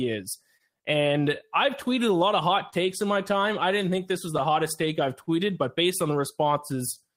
is. And I've tweeted a lot of hot takes in my time. I didn't think this was the hottest take I've tweeted, but based on the responses,